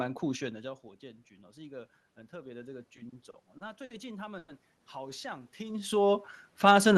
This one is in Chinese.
蛮酷炫的，叫火箭军哦，是一个很特别的这个军种。那最近他们好像听说发生了蛮多大